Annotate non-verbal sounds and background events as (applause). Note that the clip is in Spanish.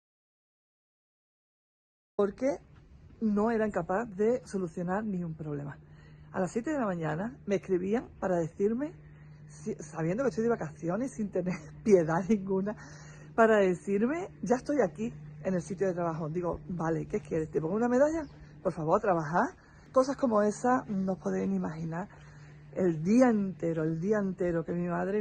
porque no eran capaz de solucionar ni un problema a las 7 de la mañana me escribían para decirme, sabiendo que estoy de vacaciones, sin tener (laughs) piedad ninguna, para decirme, ya estoy aquí en el sitio de trabajo. Digo, vale, ¿qué quieres? ¿Te pongo una medalla? Por favor, trabajar. Cosas como esa no os podéis imaginar. El día entero, el día entero, que mi madre y